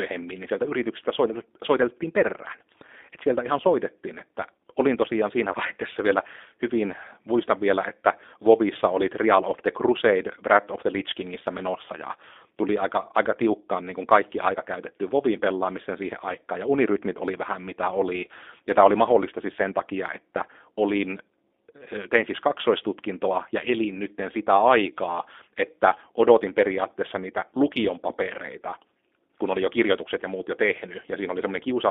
myöhemmin, niin sieltä yrityksestä soiteltiin perään. Et sieltä ihan soitettiin, että olin tosiaan siinä vaiheessa vielä hyvin, muistan vielä, että Vovissa oli Trial of the Crusade, Wrath of the Lich Kingissä menossa, ja tuli aika, aika tiukkaan niin kuin kaikki aika käytetty Vovin pelaamisen siihen aikaan, ja unirytmit oli vähän mitä oli, ja tämä oli mahdollista siis sen takia, että olin tein siis kaksoistutkintoa ja elin nytten sitä aikaa, että odotin periaatteessa niitä lukion papereita, kun oli jo kirjoitukset ja muut jo tehnyt, ja siinä oli semmoinen